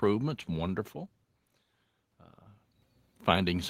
improvement's wonderful. Uh, finding